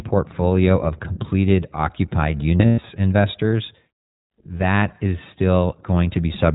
portfolio of completed occupied units, investors, that is still going to be subject